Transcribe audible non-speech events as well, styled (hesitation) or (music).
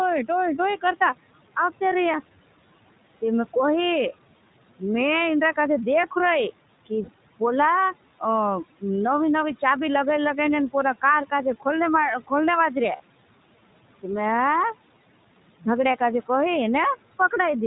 टोई टोई करता। आग ते रही ती मैं कोही मैं इन्रा काजे देख रही की पोला। (hesitation) नवी नवी चाबी लगाई लगाई नेन पोरा कार। काजे खोलने बाज रही ती मैं धगड़या काजे कोही ने पकड़ाई